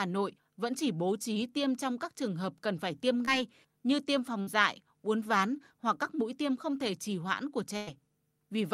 Nội vẫn chỉ bố trí tiêm trong các trường hợp cần phải tiêm ngay như tiêm phòng dại, uốn ván hoặc các mũi tiêm không thể trì hoãn của trẻ. Vì